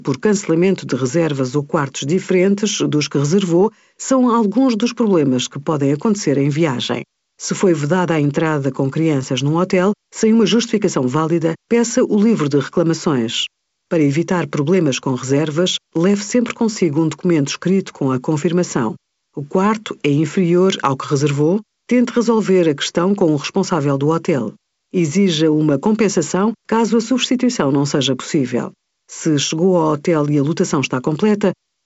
por cancelamento de reservas ou quartos diferentes dos que reservou são alguns dos problemas que podem acontecer em viagem. Se foi vedada a entrada com crianças num hotel, sem uma justificação válida, peça o livro de reclamações. Para evitar problemas com reservas, leve sempre consigo um documento escrito com a confirmação. O quarto é inferior ao que reservou? Tente resolver a questão com o responsável do hotel exija uma compensação caso a substituição não seja possível. Se chegou ao hotel e a lotação está completa,